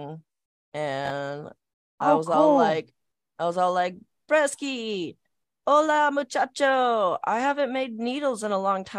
and I oh, was cool. all like I was all like Bresky hola muchacho i haven't made needles in a long